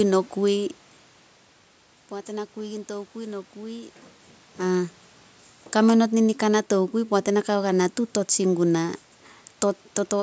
nokui. Poat e na kui gun tokui nokui, kame not ni na kana tokui poat ena kao gua natu, tot sin guna.